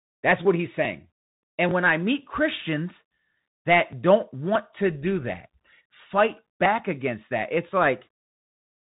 That's what he's saying. And when I meet Christians that don't want to do that, fight back against that, it's like,